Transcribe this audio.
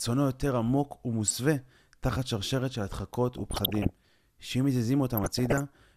רצונו יותר עמוק ומוסווה תחת שרשרת של הדחקות ופחדים, שאם מזיזים אותם הצידה,